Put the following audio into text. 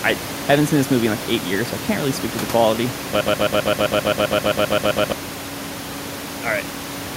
I haven't seen this movie in like eight years, so I can't really speak to the quality, but All right.